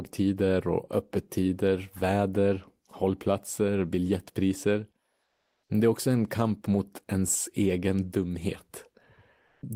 tågtider och öppettider, väder, hållplatser, biljettpriser. Det är också en kamp mot ens egen dumhet. Det